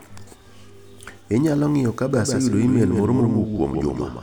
Inyalo ng'iyo ka be aseyudo imel moro ma owuok kuom Juma.